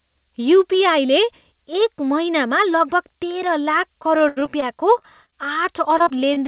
युपिआईले एक महिनामा लगभग तेह्र लाख करोड रुपियाँको आठ अरब